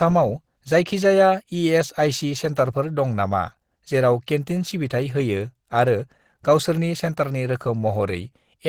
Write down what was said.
आसामआव जायखिजाया इ.एस.आइ.सि. सेन्टारफोर दं नामा जेराव केन्टिन सिबिथाय होयो आरो गावसोरनि सेन्टारनि रोखोम महरै